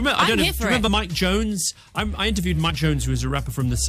remember? I'm I don't know. Do you remember Mike Jones? I'm, i interviewed Mike Jones, who is a rapper from the